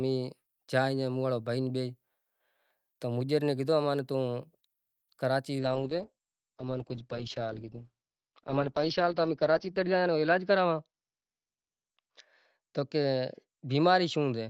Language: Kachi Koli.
رو تجربو، کہ ٹینڈاں کیوا حساب سیں وونوراجسیں، ٹھیک سے، ٹینڈا بھی جام امیں تجربا کریا جام نقصان بھی کریا ای امیں واہویا ٹینڈا، چونرا بھی واہویا، دھانڑا بھی واہویا ائیں ماشا الا کھیرا بھی واہویا ککڑی بھی کی، تو پانڑی نئیں ہوے شوں کراں، پانڑی ہوے واٹر اونسا پانڑی نیسا اصمان ماتھے پانڑی چاں سڑے شوں کراں، پسے لی ای تو واہویا تو سہی